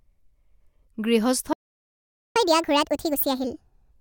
গৃহস্থই দিয়া ঘোঁৰাত উঠি গুচি আহিল